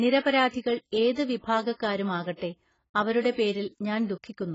നിരപരാധികൾ ഏതു വിഭാഗക്കാരും ആകട്ടെ അവരുടെ പേരിൽ ഞാൻ ദുഃഖിക്കുന്നു